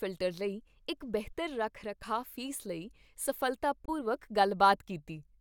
filter ਲਈ ਇੱਕ ਬਿਹਤਰ ਰੱਖ ਰਖਾਅ ਫੀਸ ਲਈ ਸਫ਼ਲਤਾਪੂਰਵਕ ਗੱਲਬਾਤ ਕੀਤੀ